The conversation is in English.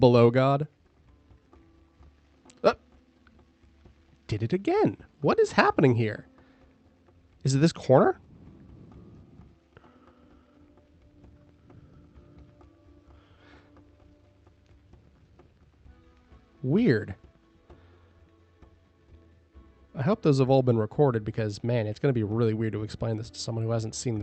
below God. Uh, did it again. What is happening here? Is it this corner? Weird. I hope those have all been recorded because, man, it's going to be really weird to explain this to someone who hasn't seen the